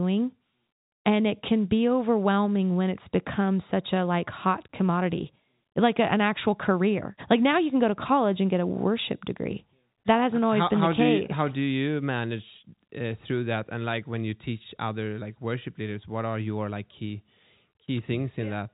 doing. And it can be overwhelming when it's become such a like hot commodity, like a, an actual career. Like now you can go to college and get a worship degree that hasn't always how, been how the case. Do you, how do you manage uh, through that? And like when you teach other like worship leaders, what are your like key key things in that?